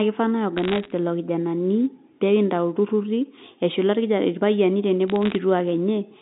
keifaa nayoganais lelo kijanani pee nkitayu ilturruri eshula irpayiani tenebo onkituak enye